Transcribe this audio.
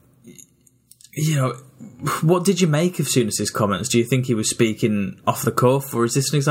you know, what did you make of Souness's comments? Do you think he was speaking off the cuff, or is this an